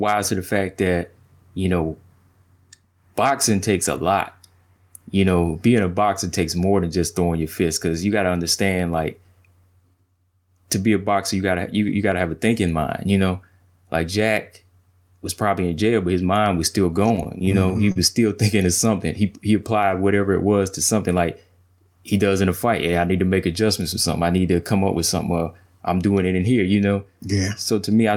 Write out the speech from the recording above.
wise to the fact that you know boxing takes a lot. You know, being a boxer takes more than just throwing your fist because you got to understand, like, to be a boxer, you gotta you, you gotta have a thinking mind. You know, like Jack was probably in jail, but his mind was still going. You know, mm-hmm. he was still thinking of something. He he applied whatever it was to something like he does in a fight. Hey, I need to make adjustments or something. I need to come up with something. Well, I'm doing it in here. You know. Yeah. So to me, I